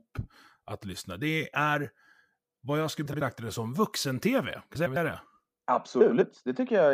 att lyssna. Det är vad jag skulle betrakta det som vuxen-tv, kan vi säga det? Absolut, det tycker jag